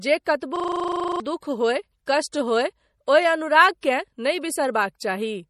जे कतबौ दुःख होय, कष्ट होय, ओहि अनुरागकेँ नहि बिसरबाक चाही।